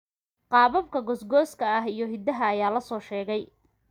Qaababka goosgooska ah iyo hiddaha ayaa la soo sheegay.